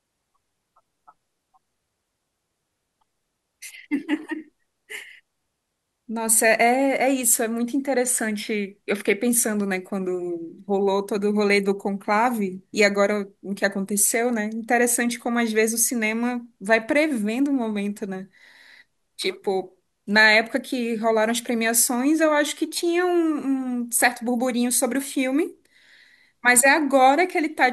Nossa, é, é é isso, é muito interessante. Eu fiquei pensando, né, quando rolou todo o rolê do conclave e agora o que aconteceu, né? Interessante como às vezes o cinema vai prevendo o momento, né? Tipo, na época que rolaram as premiações, eu acho que tinha um, um certo burburinho sobre o filme, mas é agora que ele tá